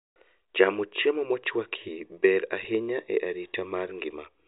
Chamo chiemo mochwaki ber ahinya e arita mar ng'ima